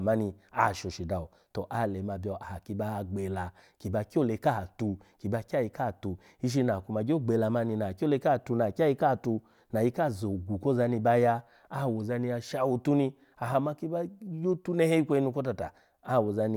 olamani ashoshi dawo to alema byo aha kiba kya ayika tu ishi na kuma gyo gbela mani na kyo ole ka tu na kya ayi katu na ayika zogwu ko za ni ba ya, awoza ni shaha otu ni aha ma ki ba yotu nehe ikweyi nu kotata, awoza